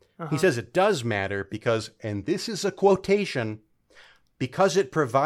Uh-huh. He says it does matter because, and this is a quotation, because it provides